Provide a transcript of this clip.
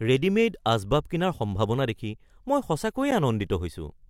Readymade আচবাব কিনাৰ সম্ভাৱনা দেখি মই সঁচাকৈয়ে আনন্দিত হৈছোঁ।